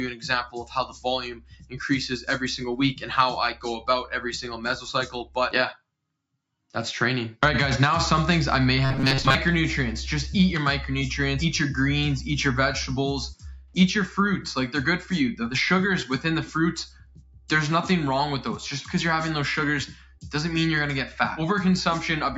you an example of how the volume increases every single week and how I go about every single mesocycle, but yeah, that's training. All right, guys, now some things I may have missed. Micronutrients, just eat your micronutrients, eat your greens, eat your vegetables, eat your fruits, like they're good for you. The, the sugars within the fruits, there's nothing wrong with those. Just because you're having those sugars doesn't mean you're gonna get fat. Overconsumption of